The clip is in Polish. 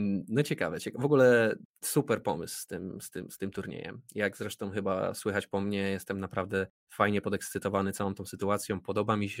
Mm, no ciekawe, ciekawe. w ogóle super pomysł z tym, z, tym, z tym turniejem. Jak zresztą chyba słychać po mnie, jestem naprawdę fajnie podekscytowany całą tą sytuacją. Podoba mi się